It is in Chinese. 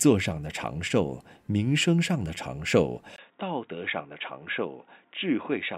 作上的长寿，名声上的长寿，道德上的长寿，智慧上